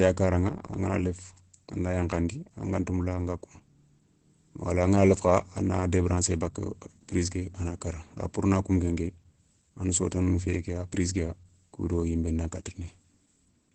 ya karaηa angana léfi a na yankhandi angata moula anga koumou. wala angana léf kha a na débranché bakka prize ké a na kara kha pourna koumou kenké a na sotini féyé ké ya prize ké ya kou do yinbé na kati rini.